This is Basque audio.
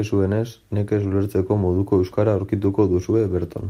dezakezuenez, nekez ulertzeko moduko euskara aurkituko duzue berton.